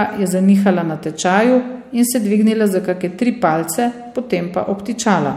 je zanihala na tečaju in se dvignila za kake tri palce, potem pa obtičala.